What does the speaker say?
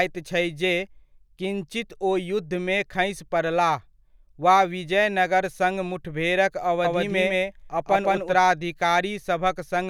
जाइत छै जे किञ्चित ओ युद्धमे खसि पड़लाह वा विजयनगर सङ्ग मुठभेड़क अवधिमे अपन उत्तराधिकारीसभक सङ्ग